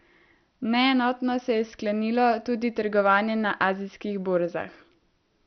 Neenotno se je sklenilo tudi trgovanje na azijskih borzah.